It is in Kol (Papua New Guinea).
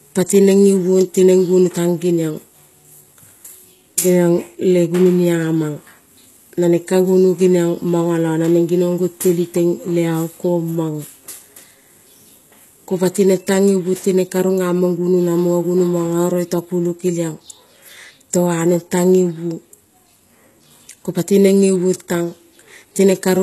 Patineng ngeuong tineng guono tang ngeniongea, geniong le gunonies naneng ka guono geniong, mongo lo naneng ginong gong teli teng le ong kong mongo. ko patineng tang nge ong tineng ka ningamong guono namo oro nango ioto kuole keliong toaneng, tang nge uong ko patineng nge uong tang tineng ka